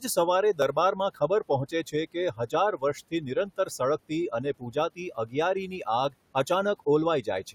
જ સવારે દરબારમાં ખબર પહોંચે છે કે હજાર વર્ષથી નિરંતર સળગતી અને પૂજાતી અગિયારમીની આગ અચાનક ઓલવાય જાય